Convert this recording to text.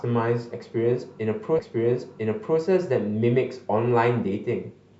customised experience in a process that mimics online dating